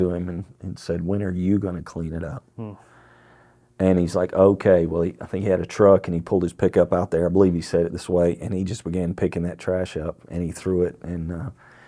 to him and, and said, when are you going to clean it up? Hmm. And he's like, okay. Well, he, I think he had a truck and he pulled his pickup out there. I believe he said it this way. And he just began picking that trash up and he threw it in, uh,